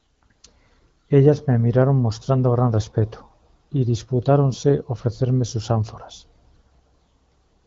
ellas me miraron mostrando gran respeto, y disputáronse ofrecerme sus ánforas